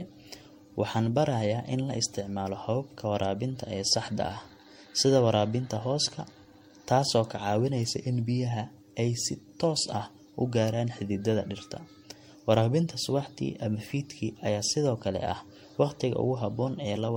waxaan barayaa in la isticmaalo hababka waraabinta ee saxda ah, sida waraabinta hooska, taasoo ka caawinaysa in biyaha ay si toos ah u gaaraan xididdada dhirta. Waraabinta subaxdii ama fiidkii ayaa sidoo kale ah waqtiga ugu habboon ee la